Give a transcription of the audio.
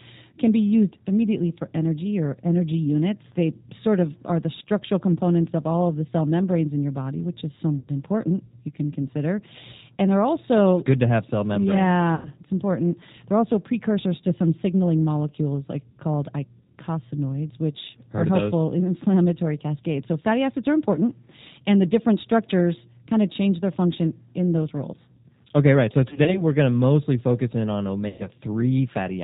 can be used immediately for energy or energy units. They sort of are the structural components of all of the cell membranes in your body, which is somewhat important you can consider. And they're also It's good to have cell membranes. Yeah, it's important. They're also precursors to some signaling molecules like called eicosanoids, which Heard are helpful in inflammatory cascades. So fatty acids are important and the different structures kind of change their function in those roles. Okay, right. So today we're going to mostly focus in on omega 3 fatty